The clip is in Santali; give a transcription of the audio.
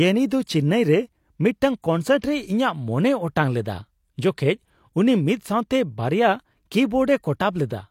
ᱤᱭᱟᱱᱤ ᱫᱚ ᱪᱮᱱᱱᱟᱭ ᱨᱮ ᱢᱤᱫᱴᱟᱝ ᱠᱚᱱᱥᱟᱨᱴ ᱨᱮ ᱤᱧᱟᱹᱜ ᱢᱚᱱᱮᱭ ᱚᱴᱟᱝ ᱞᱮᱫᱟ ᱡᱚᱠᱷᱮᱡ ᱩᱱᱤ ᱢᱤᱫ ᱥᱟᱣᱛᱮ ᱒ᱭᱟ ᱠᱤ ᱵᱳᱨᱰᱼᱮ ᱠᱚᱴᱟᱵ ᱞᱮᱫᱟ ᱾